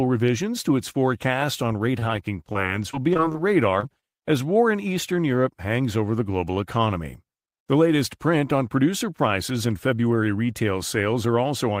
revisions to its forecast on rate hiking plans will be on the radar as war in Eastern Europe hangs over the global economy. The latest print on producer prices and February retail sales are also on